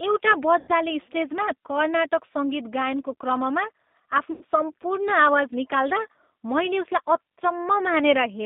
एउटा बच्चाले स्टेजमा कर्नाटक सङ्गीत गायनको क्रममा आफ्नो सम्पूर्ण आवाज निकाल्दा मैले उसलाई अचम्म मानेर हेरेँ।